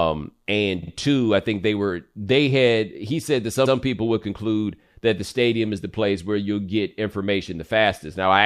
Um, and two, I think they were they had he said that some people would conclude that the stadium is the place where you'll get information the fastest. Now, I